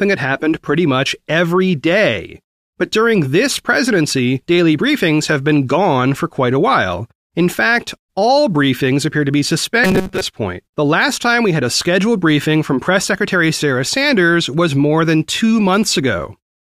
that happened pretty much every day. But during this presidency, daily briefings have been gone for quite a while. In fact, all briefings appear to be suspended at this point. The last time we had a scheduled briefing from Press Secretary Sarah Sanders was more than two months ago.